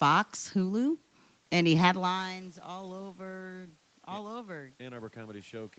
Fox, Hulu, and he had lines all over, all over Ann Arbor Comedy